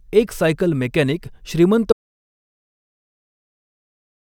एक cycle mechanic श्रीमंत